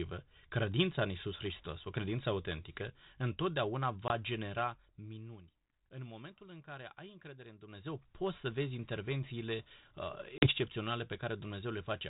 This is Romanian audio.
credința în Isus Hristos, o credință autentică, întotdeauna va genera minuni în momentul în care ai încredere în Dumnezeu, poți să vezi intervențiile uh, excepționale pe care Dumnezeu le face